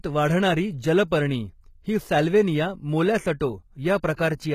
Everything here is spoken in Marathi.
वाढणारी जलपर्णी ही सॅल्वेनिया मोलॅसटो या प्रकारची